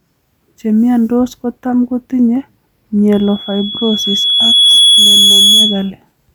Chemiondos kotam kotinye myelofibrosis ak splenomegaly.